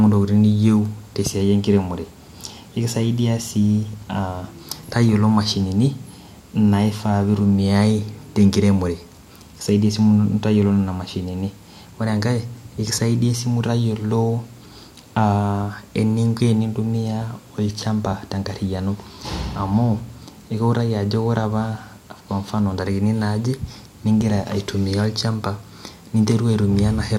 intokitin niyieu te siai ekiremore ekisaidia sii ah tayiolo mashinini naifaa pitumiae te ekiremore ekijo esimu ino tayiolo nena mashinini ore enkae ekisaidia esimu tayiolo ah eniko enitumiae olchamba te kariyiano ekiwotaki ajo ore apa tarikini naaje nigira aitumia olchamba niterua aitumia ena shoto